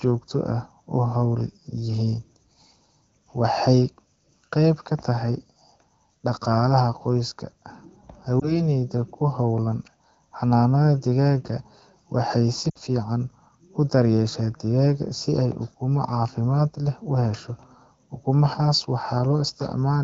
joogto ah ugu hawlan yihiin, waxayna qeyb ka tahay dhaqaalaha qoyska. Haweeneyda ku hawlan xanaanada digaagga waxay si fiican u daryeeshaa digaagga, si ay ukumo caafimaad leh u hesho. Ukumahaas waxaa loo isticmaali